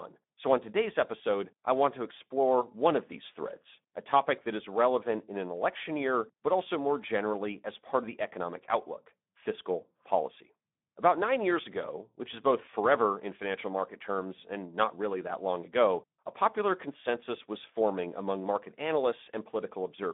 on. So, on today's episode, I want to explore one of these threads, a topic that is relevant in an election year, but also more generally as part of the economic outlook fiscal policy. About nine years ago, which is both forever in financial market terms and not really that long ago, a popular consensus was forming among market analysts and political